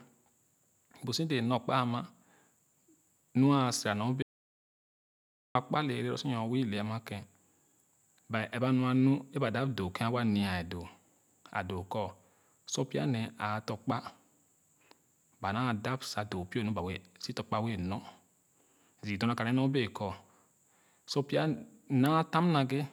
ama nɔa sira nyo bee naa kpa lɛɛlɛ loo su nyoue olɛɛ ama ken ba e ap ba nɔa nu eba da doo ken a waa nia a doo a doo ku sor pya nee àà tɔkpa ba naa dap sab doo pie nu ba wɛɛ so tɔkpa wɛɛ nor zü dorna ka nee nyo bee kɔɔ sor pya naa tam naghe